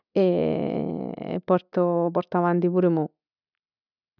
E porto, porto avanti pur mo.